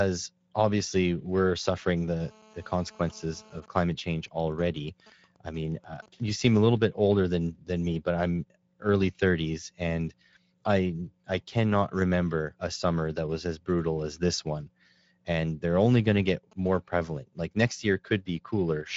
because obviously we're suffering the the consequences of climate change already. I mean, uh, you seem a little bit older than than me, but I'm early 30s and I I cannot remember a summer that was as brutal as this one and they're only going to get more prevalent. Like next year could be cooler,